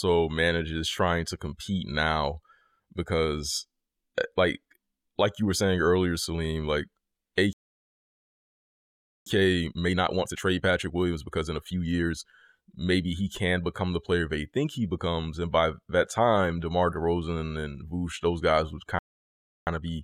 manages trying to compete now because eh, like like you were saying earlier Salim like AK may not want to trade Patrick Williams because in a few years maybe he can become the player they think he becomes and by that time DeMar DeRozan and Vooch those guys would kind of be